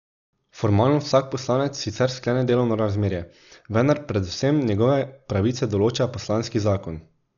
Formalno vsak poslanec sicer sklene delovno razmerje, vendar predvsem njegove pravice določa poslanski zakon.